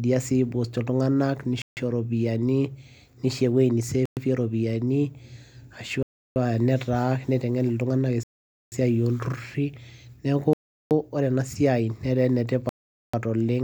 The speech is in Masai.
sii iltunganak mishoo iropiyiani. nisho ewueji ni save iropiyiani, ashu aa nitengen iltunganak esiai ooltururi, neeku ore ena siai netaa ene tipat oleng,